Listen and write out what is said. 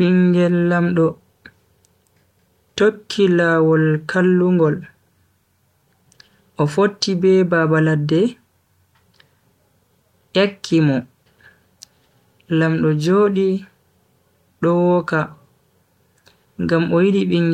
Bingel lamdo tokki lawol kallungol, o fotti be baba ladde nyakki mo, lamdo jodi do woka ngam o yidi bingel